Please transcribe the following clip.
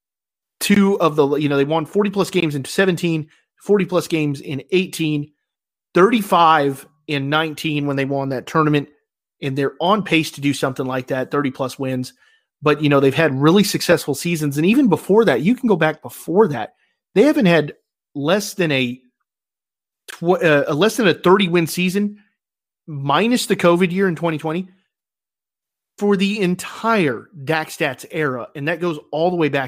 two of the, you know, they won 40 plus games in 17, 40 plus games in 18, 35 in 19 when they won that tournament. And they're on pace to do something like that 30 plus wins but you know they've had really successful seasons and even before that you can go back before that they haven't had less than a tw- uh, less than a 30 win season minus the covid year in 2020 for the entire DakStats era and that goes all the way back